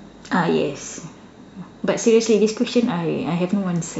ah yes but seriously this question I I have no answer